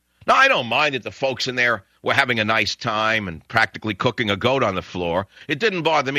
Now, I don't mind that the folks in there were having a nice time and practically cooking a goat on the floor. It didn't bother me